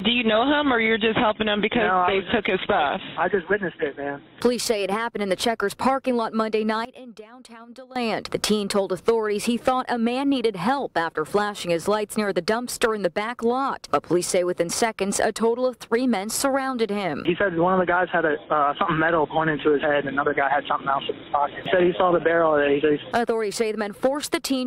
Do you know him, or you're just helping him because no, they took his stuff? I just witnessed it, man. Police say it happened in the Checkers parking lot Monday night in downtown DeLand. The teen told authorities he thought a man needed help after flashing his lights near the dumpster in the back lot. But police say within seconds, a total of three men surrounded him. He said one of the guys had a uh, something metal pointed gun into his head, and another guy had something else in his pocket. He said he saw the barrel of it. Authorities say the men forced the teen